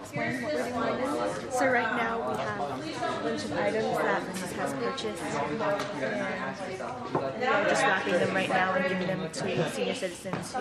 explain what we're doing. So right now we have a bunch of items that Mrs. has purchased. And we're just wrapping them right now and giving them to senior citizens who